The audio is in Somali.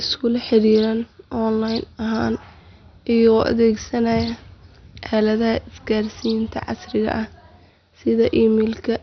iskula xiriiraan online ahaan iyagoo adeegsanaya aaladaha isgaarsiinta casriga ah sida emailka